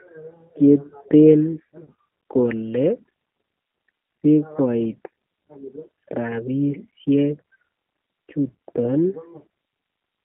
Che ten kole asi koit rabisiechuton